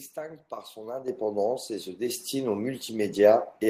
distingue par son indépendance et se destine au multimédia et